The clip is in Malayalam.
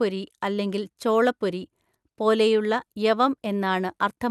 അല്ലെങ്കിൽ ചോളപ്പൊരി പോലെയുള്ള യവം എന്നാണ്